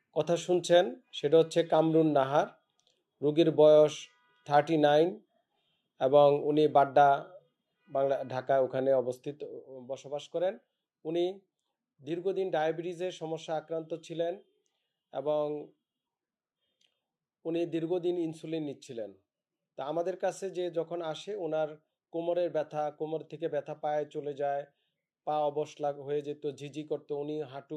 কথা শুনছেন সেটা হচ্ছে কামরুন নাহার রুগীর বয়স থার্টি নাইন এবং উনি বাড্ডা বাংলা ঢাকা ওখানে অবস্থিত বসবাস করেন উনি দীর্ঘদিন ডায়াবেটিসের সমস্যা আক্রান্ত ছিলেন এবং উনি দীর্ঘদিন ইনসুলিন নিচ্ছিলেন তা আমাদের কাছে যে যখন আসে ওনার কোমরের ব্যথা কোমর থেকে ব্যথা পায়ে চলে যায় পা অবসলা হয়ে যেত ঝিঝি করতো উনি হাঁটু